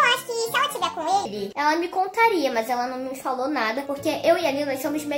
acho que se ela tiver com ele, ela me contaria, mas ela não me falou nada, porque eu e a nós somos